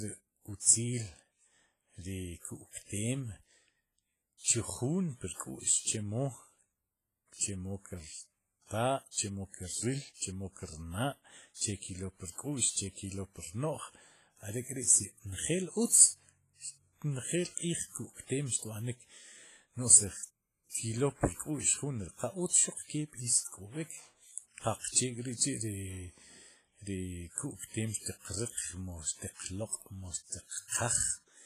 ri utziil, ri ku'kteem, chu jun pur k'u'x chemo chemo kirtaa, chemo ki riil, chemo kirnaa', che klow pur k'u'x che klow pur no'j, are'kri'si njeel utz njeel q'iij ku'kteem xtb'anik, no'j si xtlow pur k'u'x juun ri qa utz xuq ke b'iis tk'ob'ik, qaqche k'richi' ri ku'kteem xiq riq mu xtiq loq, mu ixtiq qaaj,